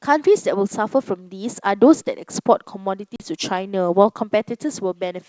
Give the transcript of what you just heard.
countries that will suffer from this are those that export commodities to China while competitors will benefit